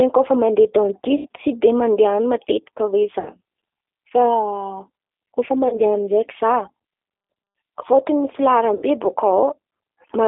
zen̈y koa fa mandeha dentiste; tsy de mandeha an̈y matetika zah fa koa fa mandeha an̈y ndraiky zah fôtony filaharam-be bôka, ao